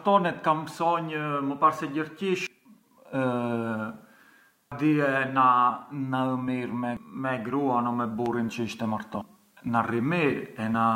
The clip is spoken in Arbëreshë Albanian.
martonet ka mësonj më parë se gjërgjish, die na ë mirë me gruan o me burrin çë isht e marton na rri mirë e na